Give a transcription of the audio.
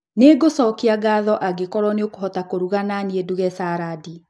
Nĩngũcokia ngatho angĩkorwo nĩ ũkũhota kũruga nanie nguge sarandi.